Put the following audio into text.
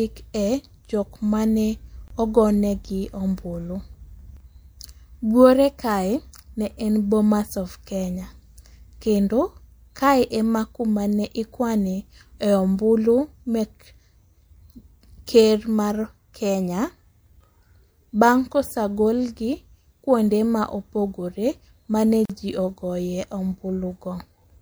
e jok mane ogonegi ombulu. Buore kae ne en Bomas of Kenya. Kendo kae ema kuma ne ikwane e ombulu mek ker mar Kenya. Bang' kosegol gi kuonde ma opogore mane ji ogoye ombulu go.